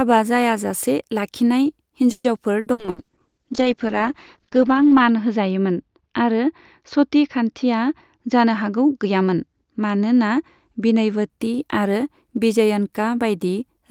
हाबा जायाजासे लाखिनाय हिनजावफोर दंमोन, जायफोरा गोबां मान होजायोमोन, आरो सती खान्थिया जानो हागौ गैयामोन, मानोना बिनयवती आरो बिजयनका बायदि,